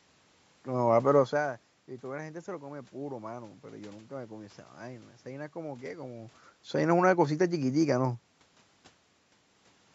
No, va, pero o sea, y toda la gente se lo come puro, mano, pero yo nunca me comí esa vaina. Esa vaina es como qué, como, esa vaina es una cosita chiquitica, ¿no?